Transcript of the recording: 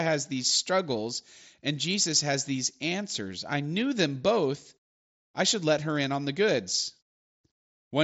has these struggles, and Jesus has these answers. I knew them both. I should let her in on the goods. One